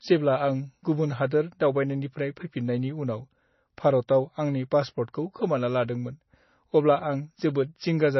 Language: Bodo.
जेब्ला आं गुबुन हादोर दावबायनायनिफ्राय फैफिन्नायनि उनाव भारताव आंनि पासप'र्टखौ खोमाना लादोंमोन, अब्ला आं जोबोद जिंगा